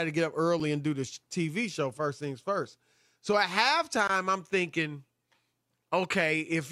to get up early and do the TV show first things first. So at halftime, I'm thinking, okay, if